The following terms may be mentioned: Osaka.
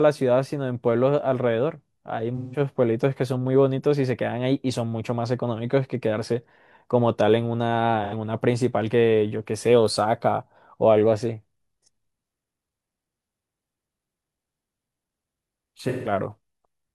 la ciudad, sino en pueblos alrededor. Hay muchos pueblitos que son muy bonitos y se quedan ahí y son mucho más económicos que quedarse como tal en una, en una principal que yo qué sé, Osaka o algo así. Sí, claro.